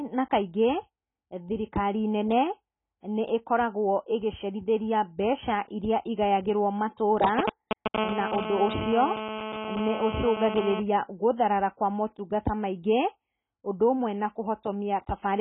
na kaingĩ, thirikari nene, nĩ ĩkoragwo ĩgĩcerithĩrĩa mbeca iria igayagĩrwo matũra, na ũndũ ũcio, nĩ ũcũngagĩrĩria gũtharara kwa motunga maingĩ, ũndũ ũmwe na kũhotomia tabarĩra